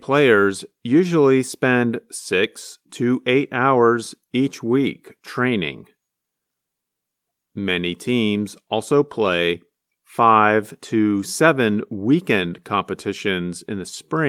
players usually spend six to eight hours each week training Many teams also play five to seven weekend competitions in the spring